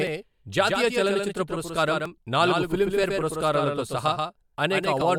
ఆమె జాతీయ చలనచిత్ర పురస్కారం, నాలుగు ఫిల్మ్ఫేర్ పురస్కారాలతో సహా అనేక